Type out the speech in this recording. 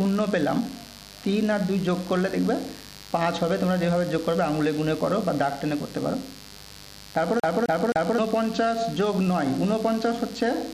শূন্য পেলাম তিন আর দুই যোগ করলে দেখবে পাঁচ হবে তোমরা যেভাবে যোগ করবে আঙুলে গুনে করো বা দাগ টেনে করতে পারো তারপরে ঊনপঞ্চাশ যোগ নয় ঊনপঞ্চাশ হচ্ছে